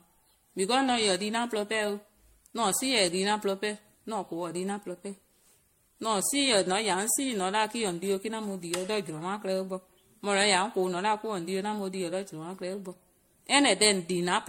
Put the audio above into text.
because :mor 'on taa-ih di :yee' 'an :porluh 'pehn-dih, :mor 'on :taa 'si-eh di 'an-a' :porluh 'pehn-dih, :mor 'on :taa :koo: di 'an-a' :porluh :pehn-dih, :mor :on :ya 'on 'si :on 'da me-: :on 'di :me-: 'an mu di 'de zorn-a klehkpeh bo, mor :mor :on 'ya 'on :koo: on 'da or-: di 'o or-: 'an mu di-' 'de zorn-a 'we-a' klehkpeh bo, any deh :on di :an